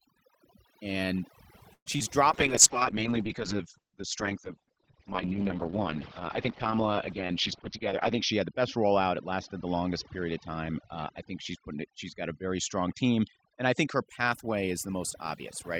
and she's dropping a spot mainly because of the strength of my new number one. Uh, I think Kamala again, she's put together. I think she had the best rollout. It lasted the longest period of time. Uh, I think she's putting. she's got a very strong team, and I think her pathway is the most obvious. Right,